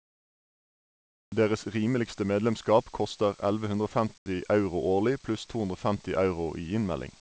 Deres rimeligste medlemskap koster 1150 euro årlig pluss 250 euro i innmelding.